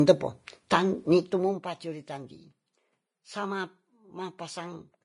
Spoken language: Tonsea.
minongto'po tang mi'tumumpa curitan ti'i samap mapasang